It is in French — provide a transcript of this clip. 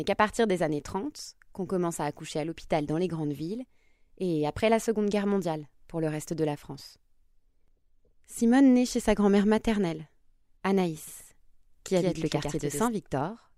qu'à partir des années 30 qu'on commence à accoucher à l'hôpital dans les grandes villes et après la Seconde Guerre mondiale pour le reste de la France. Simone naît chez sa grand-mère maternelle, Anaïs, qui habite le quartier de Saint-Victor.